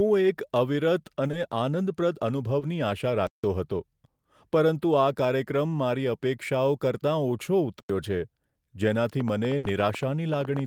હું એક અવિરત અને આનંદપ્રદ અનુભવની આશા રાખતો હતો, પરંતુ આ કાર્યક્રમ મારી અપેક્ષાઓ કરતાં ઓછો ઉતર્યો છે, જેનાથી મને નિરાશાની લાગણી